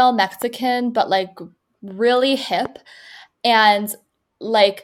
Mexican, but like really hip and like